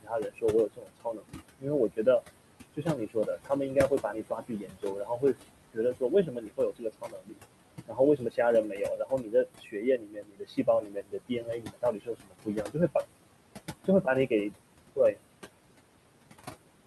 他人说我有这种超能力，因为我觉得，就像你说的，他们应该会把你抓去研究，然后会觉得说为什么你会有这个超能力，然后为什么其他人没有，然后你的血液里面、你的细胞里面、你的 DNA 里面到底是有什么不一样，就会把就会把你给对。